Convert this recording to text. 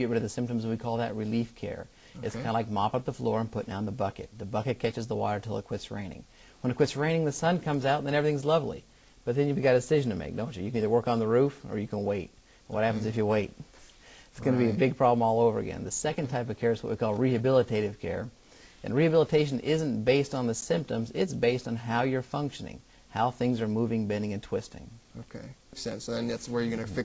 get rid of the symptoms, we call that relief care. Okay. It's kind of like mop up the floor and put down the bucket. The bucket catches the water till it quits raining. When it quits raining, the sun comes out, and then everything's lovely. But then you've got a decision to make, don't you? You can either work on the roof or you can wait. What happens mm if you wait? It's going right. to be a big problem all over again. The second type of care is what we call rehabilitative care and rehabilitation isn't based on the symptoms, it's based on how you're functioning, how things are moving, bending, and twisting. Okay, makes sense. And that's where you're going to mm-hmm. fix